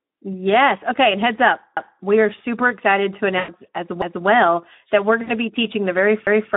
Yes. Okay. And heads up, we are super excited to announce as well that we're going to be teaching the very